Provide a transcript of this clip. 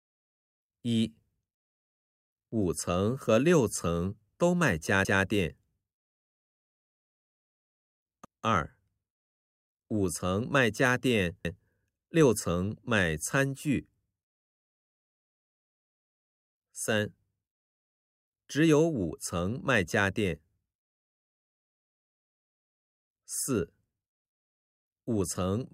一，五层和六层都卖家电。二，五层卖家电，六层卖餐具。三，只有五层卖家电。四。五层